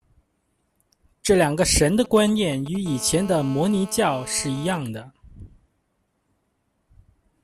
这两个神的观念与以前的摩尼教是一样的。